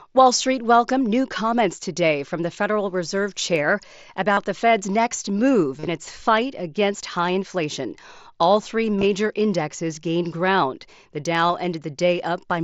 Wall Street welcomed new comments today from the Federal Reserve Chair about the Fed's next move in its fight against high inflation. All three major indexes gained ground. The Dow ended the day up by